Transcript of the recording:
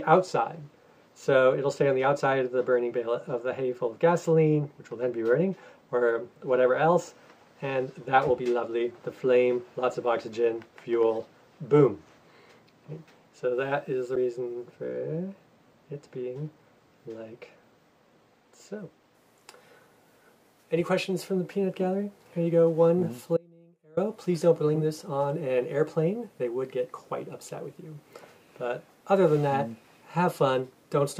outside. So it'll stay on the outside of the burning bale of the hay full of gasoline, which will then be burning, or whatever else, and that will be lovely. The flame, lots of oxygen, fuel, boom. So that is the reason for it being like so. Any questions from the peanut gallery? Here you go, one mm -hmm. arrow. Please don't bring this on an airplane. They would get quite upset with you. But other than that, mm. have fun. Don't